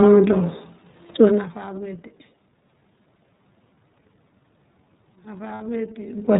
umëënţabun cíwun náfá búuweeti. Náfá búuweeti booká